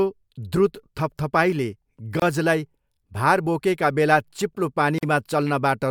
द्रुत थपथपाइले गजलाई भार बोकेका बेला चिप्लो पानीमा चल्नबाट